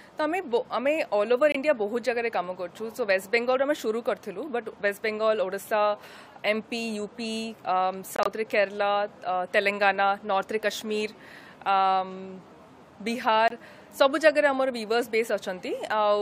तो आम आम अल ओवर इंडिया बहुत जगह कम करो सो वेस्ट बेंगल आम शुरू करूँ बट वेस्ट बेंगल ओडा एमपी यूपी साउथ रे केरला तेलंगाना नॉर्थ रे कश्मीर बिहार सब जगह आम विवर्स बेस अच्छा